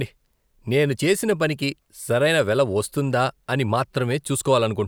నేను చేసిన పనికి సరైన వెల వస్తుందా అని మాత్రమే చూసుకోవాలనుకుంటున్నాను.